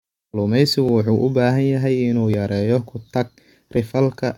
Kalluumeysigu wuxuu u baahan yahay inuu yareeyo ku-takri-falka